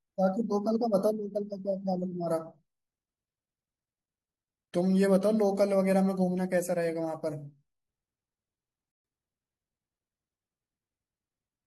बाकी लोकल का बताओ लोकल का क्या ख्याल है तुम्हारा तुम ये बताओ लोकल वगैरह में घूमना कैसा रहेगा वहां पर